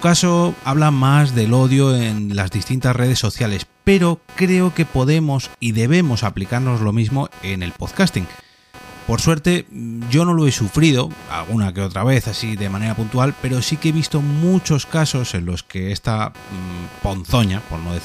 caso, habla más del odio en las distintas redes sociales, pero creo que podemos y debemos aplicarnos lo mismo en el podcasting. Por suerte, mm, yo no lo he sufrido, alguna que otra vez, así de manera puntual, pero sí que he visto muchos casos en los que esta mm, ponzoña, por no decir